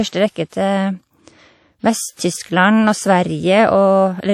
første rekke til Vest-Tyskland og Sverige og